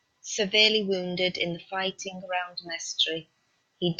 Severely wounded in the fighting round Mestre, he